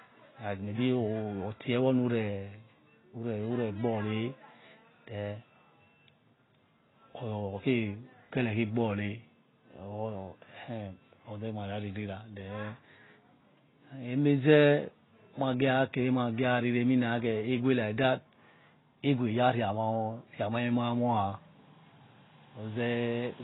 Na bio otie wi mire ure ure gbore okhe khare gborore or eh roze mara rirera emizoma gierakere mara riri emina khe ewe like that ewe eraria mai emimamo ha roze